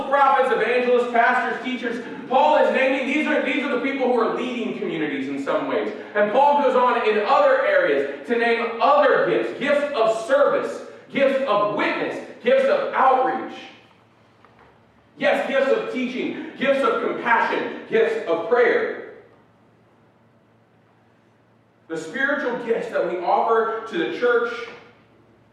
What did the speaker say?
prophets, evangelists, pastors, teachers. Paul is naming these are these are the people who are leading communities in some ways. And Paul goes on in other areas to name other gifts, gifts of service, gifts of witness, gifts of outreach. Yes, gifts of teaching, gifts of compassion, gifts of prayer. The spiritual gifts that we offer to the church,